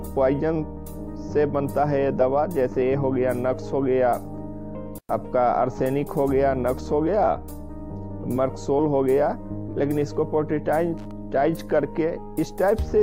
poison से बनता है दवा जैसे ये हो गया नक्स हो गया आपका अर्सेनिक हो गया नक्स हो गया मर्कसोल हो गया लेकिन इसको पोटिटाइज करके इस टाइप से